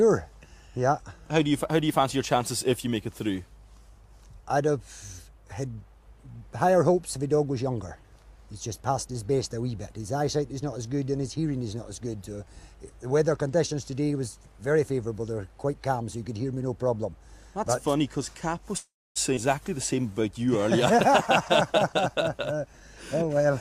sure. Yeah. How do you how do you fancy your chances if you make it through? I'd have had higher hopes if the dog was younger. He's just past his best a wee bit. His eyesight is not as good and his hearing is not as good. So eh, the weather conditions today was very favourable. They They're quite calm, so you could hear me no problem. That's but... funny because Cap was saying exactly the same about you earlier. oh well.